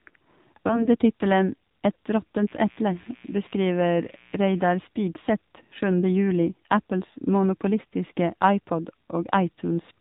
Under tittelen «Et råttent eple» beskriver Reidar Spigseth 7. juli Apples monopolistiske iPod- og